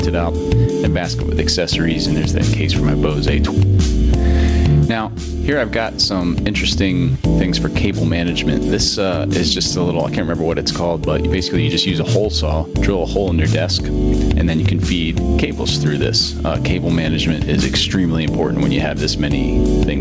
out, and a basket with accessories, and there's that case for my Bose A12. Now, here I've got some interesting things for cable management. This uh, is just a little, I can't remember what it's called, but basically you just use a hole saw, drill a hole in your desk, and then you can feed cables through this. Uh, cable management is extremely important when you have this many things